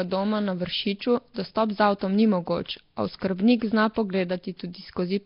doma na Vršiču dostop z avtom ni mogoč, a oskrbnik zna pogledati tudi skozi